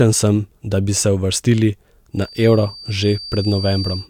sem, da bi se uvrstili na euro že pred novembrom.